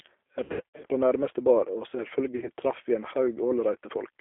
Rett ut på nærmeste bar, og selvfølgelig traff vi en haug ålreite folk.